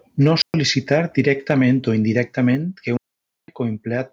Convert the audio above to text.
No sol·licitar, directament o indirectament, que càrrec o empleat